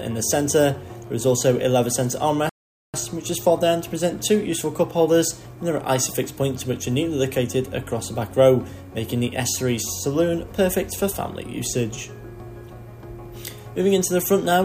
in the centre, there is also a leather centre armrest, which is folded down to present two useful cup holders, and there are ISOFIX points which are neatly located across the back row, making the S3 saloon perfect for family usage. Moving into the front now,